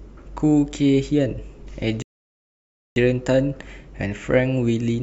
Khoo Kay Hian Adrian Tan and Frank Wilmin